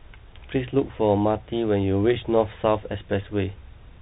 please look for Marty when you reach North South Expressway